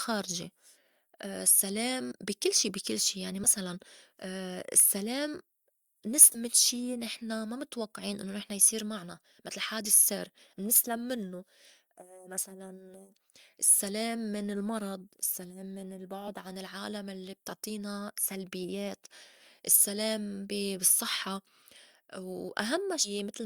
والخارجي، السّلام بي- كل- شي- بي كل شي يعني مسلاً السّلام نسْلَم من شي نحن ما متوقعين إنّو نحن يصير معنا متل حادس سير منسْلَم منّو، مسلاً السّلام من المرض، السّلام من البُعد عن العالم الّي بتعطينا سلبيّات، السّلام بي- بالصحّة، وأهمّا شي متل